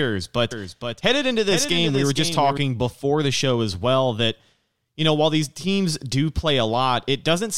years, but. Headed into this game, we were just talking before the show as well that, you know, while these teams do play a lot, it doesn't